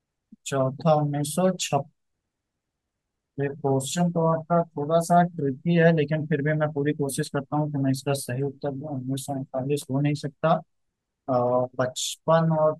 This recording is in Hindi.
चौथा उन्नीस सौ छप्पन। ये क्वेश्चन तो आपका थोड़ा सा ट्रिकी है लेकिन फिर भी मैं पूरी कोशिश करता हूँ कि मैं इसका सही उत्तर दूँ उन्नीस सौ अड़तालीस हो नहीं सकता और पचपन और